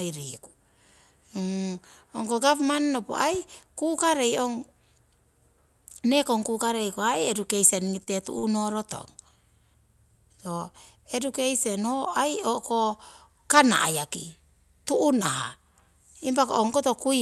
korie. Nekong kukarie ko ho ai education kori lute túnohro túrong. Education hoai kunah yaki, túnah.